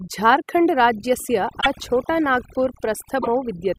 झार्खण्ड् राज्यस्य छोटा नाग्पुर् प्रस्थभूमौ विद्यते।